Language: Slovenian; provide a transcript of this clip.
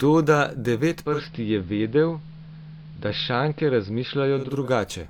Toda Devetprsti je vedel, da šanke razmišljajo drugače.